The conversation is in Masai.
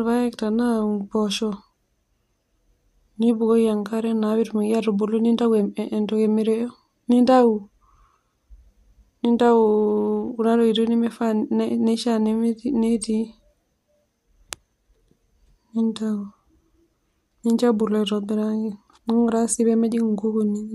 irpaek tanaa mboosho nibukuki enkare indipa atuuno asu nintau nintau kunatokitin nimeshaa netii, nintau nincho ebulu aitobiraki, ninguraa sii pemejing nkukuuni